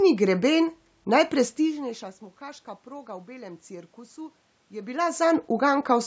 greben, najprestižnejša smukaška proga v belem cirkusu, je bila zanj uganka